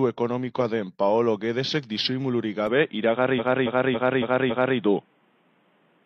ekonomikoa den Paolo Guedesek disimulurik gabe iragarri du.